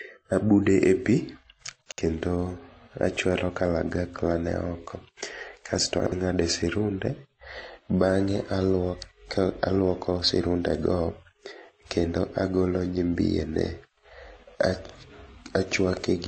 Abude e pi kendo achwero kalagakla ne oko kasto ang'ade sirude bange aluoko sirunde go kendo agolo nyimbiye ne, achuake